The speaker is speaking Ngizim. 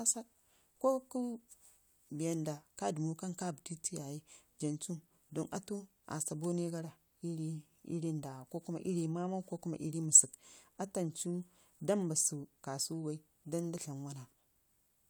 sasaɗ ko bee wanda ka dəmudu kabi ditu yaye don atu qasa boore gara ii rii ndawa ko kuma ii rii mamau kokuma ii rii məsə ki atu ancu dam mbasu kasu bai dan da dlam wana.